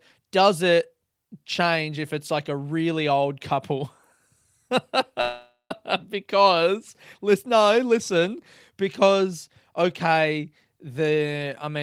does it change if it's like a really old couple? because listen, no, listen, because okay, the I